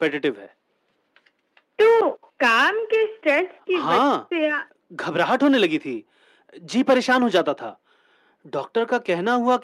competitive है तो काम के स्ट्रेस की हाँ घबराहट होने लगी थी जी परेशान हो जाता था डॉक्टर का कहना हुआ